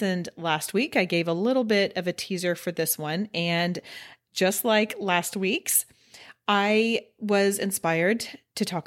last week, I gave a little bit of a teaser for this one. And just like last week's, I was inspired to talk